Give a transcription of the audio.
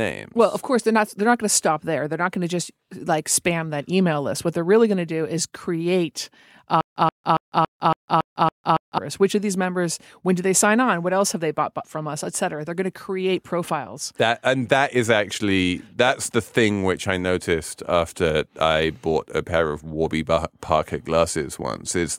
names. Well, of course they're not they're not going to stop there. They're not going to just like spam that email list. What they're really going to do is create um, members. Which of these members? When do they sign on? What else have they bought, from us, etc. They're going to create profiles. That and that is actually that's the thing which I noticed after I bought a pair of Warby Parker glasses once is